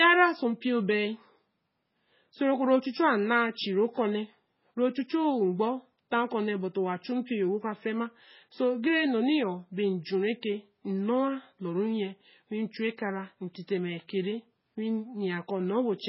ya ra oso npio baa yin so ru ke ru chu-chu ana chiru ku nee ru chu-chu nkpo ta ocu nēe buti wa chu npio wa ka fea ma sa o gure nu nii bi ju re ke nno wa lor ru ear wi chu ekara nti te ma ekere wi yin yen kōo nno bo ochen